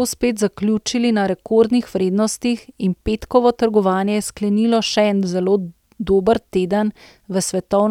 spet zaključili na rekordnih vrednostih in petkovo trgovanje je sklenilo še en zelo dober teden v svetovni